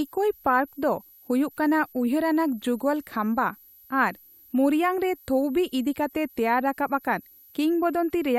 ᱤᱠᱳᱯ ᱯᱟᱴ ᱫᱚ ᱦᱩᱭᱩᱜ ᱠᱟᱱᱟ ᱩᱭᱦᱟᱹᱨ ᱟᱱᱟᱜ ᱡᱩᱜᱚᱞ ᱠᱷᱟᱢᱵᱟ ᱟᱨ ᱢᱳᱭᱨᱟᱝ ᱨᱮ ᱛᱷᱳᱭᱵᱤ ᱤᱫᱤ ᱠᱟᱛᱮ ᱛᱮᱭᱟᱨ ᱨᱟᱠᱟᱵ ᱟᱠᱟᱱ ᱠᱤᱝᱵᱚᱫᱚᱱᱛᱤ ᱨᱮᱭᱟᱜ